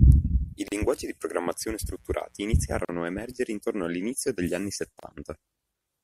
I linguaggi di programmazione strutturati iniziarono a emergere intorno all'inizio degli anni settanta.